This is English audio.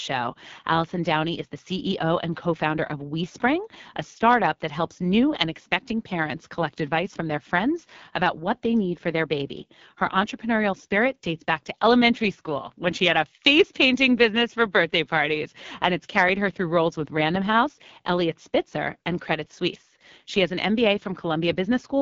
show. Allison Downey is the CEO and co founder of WeSpring, a startup that helps new and expecting parents collect advice from their friends about what they need for their baby. Her entrepreneurial spirit dates back to elementary school when she had a face painting business for birthday parties, and it's carried her through roles with Random House, Eliot Spitzer, and Credit Suisse. She has an an MBA from Columbia Business School,